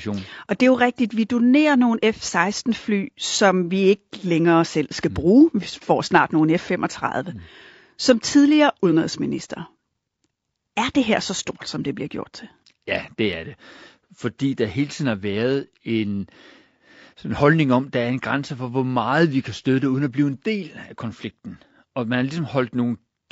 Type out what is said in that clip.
Og det er jo rigtigt, vi donerer nogle F-16-fly, som vi ikke længere selv skal mm. bruge. Vi får snart nogle F-35. Mm. Som tidligere udenrigsminister, er det her så stort, som det bliver gjort til? Ja, det er det. Fordi der hele tiden har været en sådan en holdning om, der er en grænse for, hvor meget vi kan støtte, uden at blive en del af konflikten. Og man har ligesom holdt nogle